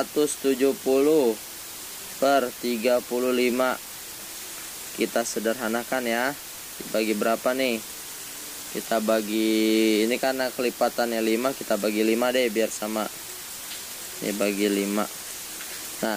170 per 35 kita sederhanakan ya dibagi berapa nih kita bagi ini karena kelipatannya 5 kita bagi 5 deh biar sama ini bagi 5 nah